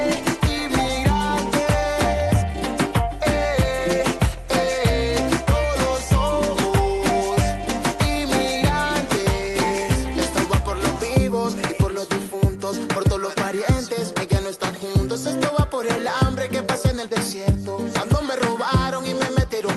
en el desierto. Cuando me robaron y me metieron